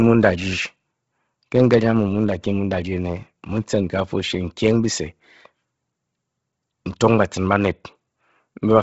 mu n daryi. Ke garyi amu mu ndayi ene mu n-cen ke byise, ambyi n-teng bacen banet mbe